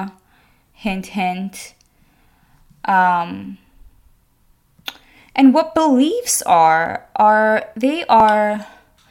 hint, hint. Um, and what beliefs are, are they are